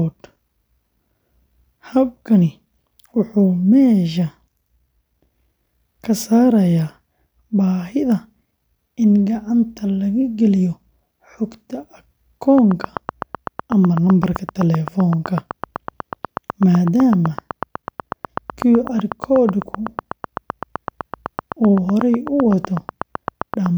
Code. Habkani wuxuu meesha ka saarayaa baahida in gacanta laga geliyo xogta akoonka ama lambarka taleefanka, maadaama QR code-ku uu horey u wato